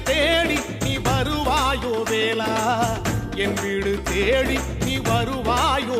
தேடி நீ வருவாயோ வேலா என் வீடு தேடி நீ வருவாயோ